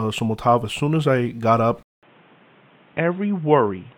uh, sumotav. as soon as I got up. Every worry